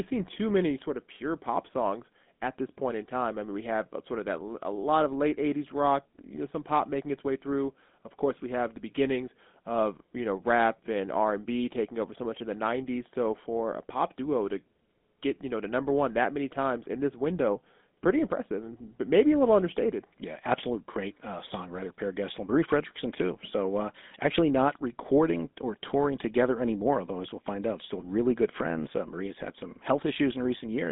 seen too many sort of pure pop songs at this point in time. I mean, we have uh, sort of that a lot of late '80s rock, you know, some pop making its way through. Of course, we have the beginnings of you know rap and R and B taking over so much in the '90s. So for a pop duo to get you know to number one that many times in this window pretty impressive, but maybe a little understated. Yeah, absolute great uh, songwriter, Per Gessle, Marie Fredriksson too. So uh, actually, not recording or touring together anymore. Although, as we'll find out, still really good friends. Uh, Marie has had some health issues in recent years,